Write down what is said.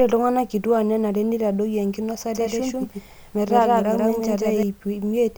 iltung'ana kituak nenare neitadoyio enkinosata e shumbi metaa gramu enchata o iip imiet